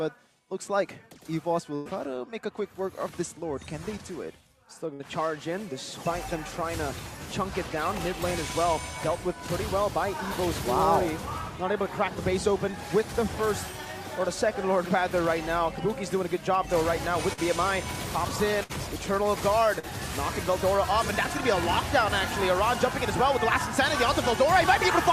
but looks like Evos will try to make a quick work of this Lord. Can they do it? Still going to charge in, despite them trying to chunk it down. Mid lane as well, dealt with pretty well by Evo's wow. Not able to crack the base open with the first, or the second Lord Panther right now. Kabuki's doing a good job though right now with the BMI. Pops in, Eternal Guard, knocking Veldora off, and that's going to be a lockdown actually. Iran jumping in as well with the last Insanity onto Veldora. He might be able to